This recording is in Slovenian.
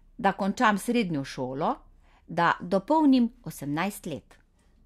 Da končam srednjo šolo, da dopolnim osemnajst let.